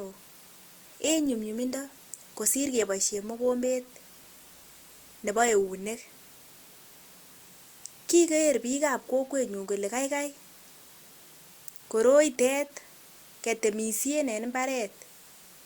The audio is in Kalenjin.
en nyumnyumindo kosir keiboishen mugombet Nebo eunek Kiger bik kab Kokwenyun Kole kaigai koroitet ketemishen en imbaret